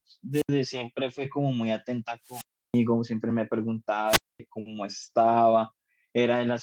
desde siempre fue como muy atenta conmigo, siempre me preguntaba que cómo estaba, era de las